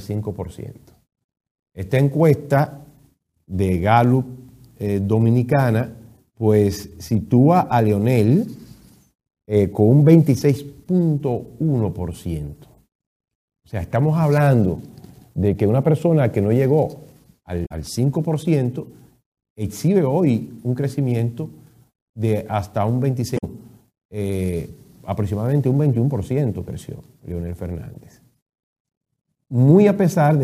5%. Esta encuesta de Gallup eh, Dominicana, pues sitúa a Leonel eh, con un 26.1%. O sea, estamos hablando de que una persona que no llegó al, 5% exhibe hoy un crecimiento de hasta un 26.1%, eh, aproximadamente un 21% creció Leonel Fernández. Muy a pesar de